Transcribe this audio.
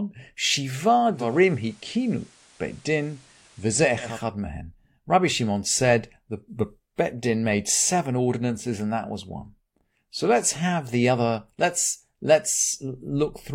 Shiva Dvarim Hikinu Beit Din Rabbi Shimon said the, the Betdin made seven ordinances, and that was one. So let's have the other. Let's let's look